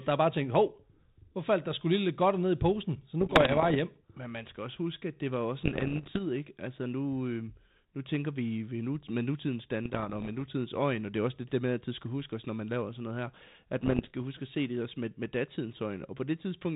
der bare tænkt, hov, hvor faldt der skulle lige lidt godt ned i posen, så nu går men, jeg bare hjem. Men man skal også huske, at det var også en anden tid, ikke? Altså nu... Øh nu tænker vi ved nu, med nutidens standard og med nutidens øjne, og det er også det, det man altid skal huske også når man laver sådan noget her, at man skal huske at se det også med, med datidens øjne. Og på det tidspunkt,